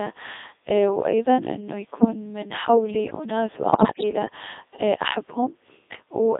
ايي- و ايضا انو يكون من حولي اناس و عائلة احبهم و